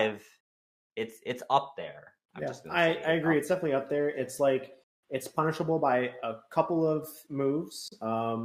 it's it's up there. I'm yeah, just I, I agree. It's definitely up there. It's like it's punishable by a couple of moves. Um,